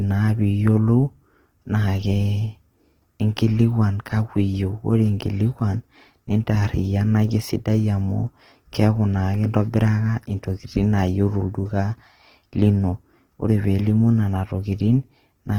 naa pee iyiolou naa keinkiluan kakua iyieu, ore inkulikuan, nintaariyianaki esidai amu, keeku naa kintobiraka intokitin naayieu tolduka ino, ore pee elimu nena tokitin, naa